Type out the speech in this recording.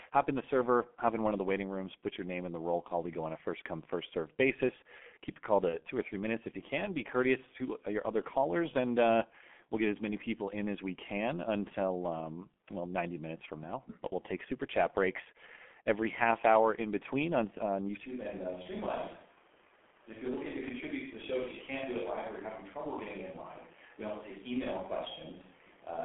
hop in the server, hop in one of the waiting rooms, put your name in the roll call. We go on a first come first serve basis. Keep your call to two or three minutes if you can. Be courteous to your other callers, and uh, we'll get as many people in as we can until um, well 90 minutes from now. But we'll take super chat breaks every half hour in between on on YouTube and uh, Streamlabs and if you're looking to contribute to the show, but you can't do it live or you're having trouble getting in live, we also take email questions. Uh,